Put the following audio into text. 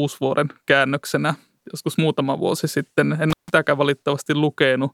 Tuusvuoren käännöksenä – joskus muutama vuosi sitten. En sitäkään valittavasti lukenut.